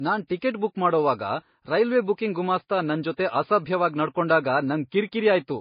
ನಾನ್ ticket book ಮಾಡೋವಾಗ railway booking ಗುಮಾಸ್ತ ನನ್ ಜೊತೆ ಅಸಭ್ಯವಾಗ್ ನಡ್ಕೊಂಡಾಗ ನಂಗ್ ಕಿರ್ಕಿರಿ ಆಯ್ತು.